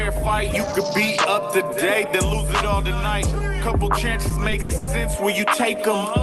fight You could be up today, then lose it all tonight Couple chances make sense Will you take them